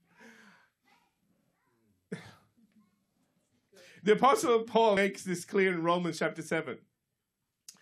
The Apostle Paul makes this clear in Romans chapter 7